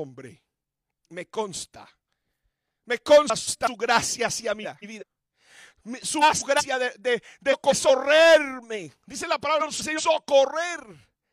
hombre. Me consta. Me consta su gracia hacia mi vida. Su gracia de, de, socorrerme. Dice la palabra del Señor, socorrer